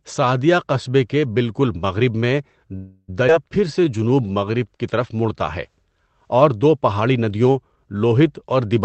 سعدیہ قصبے کے بالکل مغرب میں دریا پھر سے جنوب مغرب کی طرف مڑتا ہے اور دو پہاڑی ندیوں، لوہیت اور دیبانگ